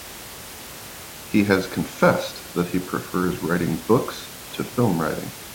He has confessed that he prefers writing books to film writing.